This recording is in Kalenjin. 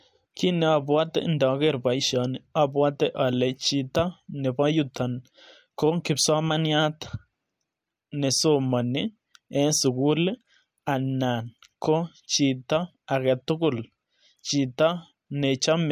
kiit ne obwote inoker boishoni obwote ole chito nebo yutok ko kipsomaniat nesomoni en sukul lii anan kochito aketukul chito nechome